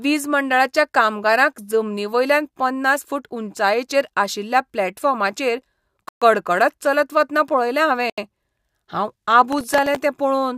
वीज मंडळाच्या कामगारांक जमनी वयल्यान पन्नास फूट उंचायेचेर आशिल्ल्या प्लॅटफॉर्माचेर कडकडत चलत वतना पळयले हांवें. हांव आबुज जालें तें पळोवन.